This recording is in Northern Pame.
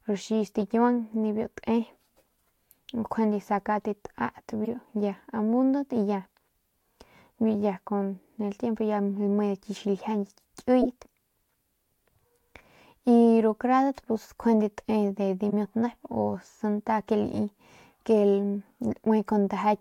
rxi stikiuang ni biu tae kujende zacate tat biu ya amundat ya con el tiempo ya lamedat xiljiañ kiyet y ru karadat pus kujende tae de dimiut nep o santa ke lii ke laue con ndaja